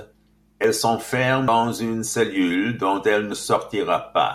elle s’enferme dans une cellule, dont elle ne sortira plus.